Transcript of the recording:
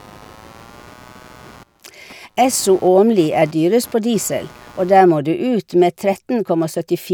Esso Åmli er dyrest på diesel, og der må du ut med 13,74